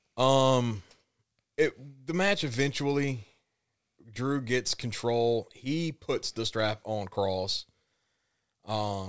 Um, it the match eventually, Drew gets control. He puts the strap on Kross. Um,